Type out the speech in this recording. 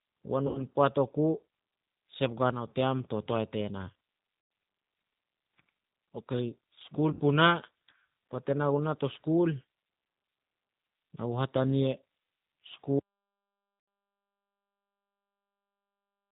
Wanwan poat oku sep guana o team to toea tena. Ok, skul puna, poat ena ku na to skul. Na ku hatania skul